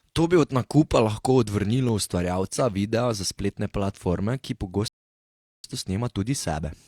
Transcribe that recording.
To bi od nakupa lahko odvrnilo ustvarjalca videa za spletne platforme, ki pogosto snema tudi sebe.